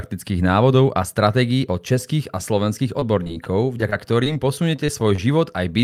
praktických návodov a stratégií od českých a slovenských odborníkov, vďaka ktorým posunete svoj život aj